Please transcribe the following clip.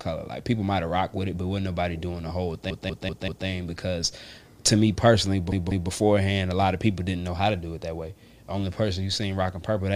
color like people might have rocked with it but wasn't nobody doing the whole thing because to me personally beforehand a lot of people didn't know how to do it that way only person you seen rocking purple that